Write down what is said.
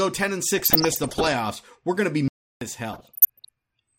go 10 and 6 and miss the playoffs, we're going to be as hell.